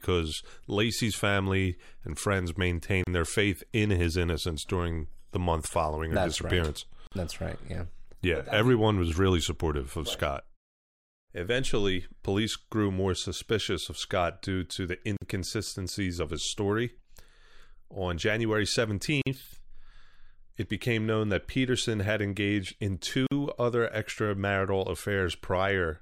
because Laci's family and friends maintained their faith in his innocence during the month following her That's disappearance. Right. That's right, yeah. Yeah, everyone was really supportive of right. Scott. Eventually, police grew more suspicious of Scott due to the inconsistencies of his story. On January 17th, it became known that Peterson had engaged in two other extramarital affairs prior